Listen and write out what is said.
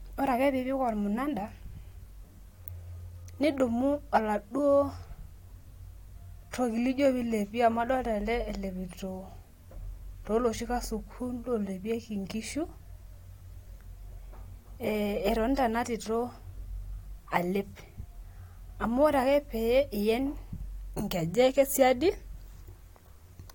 ore ake pipik ormunada nidumu oladuo toki lino lijo pilepie amu adolta ele elepito toloshikasuku lolepieki nkishu etonata enatitl alep amu ore ake pien nkeje esiadi